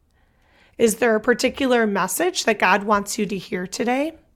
Is there a particular message that God wants you to hear today?